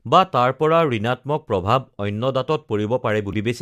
বা তাৰ পৰা ঋনাত্মক প্ৰভাৱ অন্য দাঁতত পৰিব পাৰে বিবেচিত